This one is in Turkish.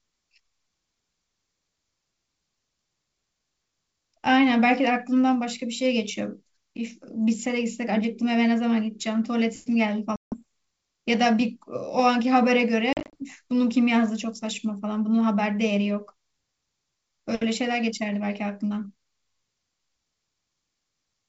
Aynen. Belki de aklımdan başka bir şey geçiyor. If, Bitse de gitsek acıktım eve ne zaman gideceğim? Tuvaletim geldi falan. Ya da bir o anki habere göre "Üf, bunu kim yazdı çok saçma falan. Bunun haber değeri yok. Öyle şeyler geçerdi belki aklımdan.